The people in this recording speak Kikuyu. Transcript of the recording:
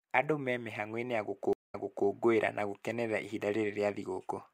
Andũ me mĩhango-inĩ ya gũkũngũĩra na gũkenerera ihinda rĩrĩ rĩa thĩgũkũ